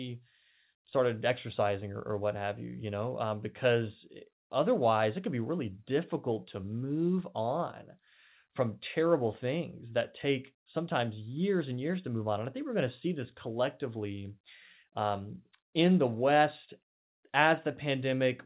started exercising or, or what have you, you know, um, because eh, otherwise it could be really difficult to move on from terrible things that take sometimes years and years to move on. And I think we're going to see this collectively um, in the West as the pandemic